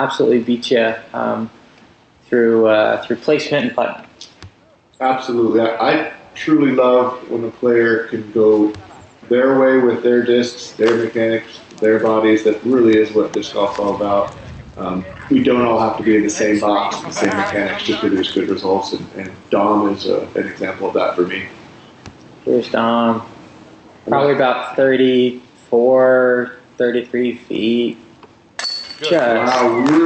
absolutely beat you um, through uh, through placement and putting. Absolutely, I, I truly love when a player can go their way with their discs, their mechanics, their bodies. That really is what disc golf's all about. Um, we don't all have to be in the same box, the same mechanics to produce good results, and, and Dom is a, an example of that for me. Here's Dom. Probably about 34, 33 feet. Just. Wow, really